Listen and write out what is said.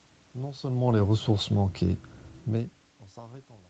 Non-seulement les ressources manquaient, mais, en s'arrêtant là,